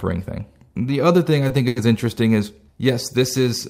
thing. The other thing I think is interesting is yes, this is